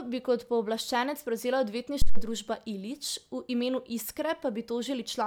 bi kot pooblaščenec prevzela Odvetniška družba Ilić, v imenu Iskre pa bi tožili